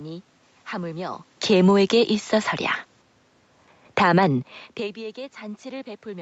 하물며 계모에게 있어서랴. 다만 대비에게 잔치를 베풀면서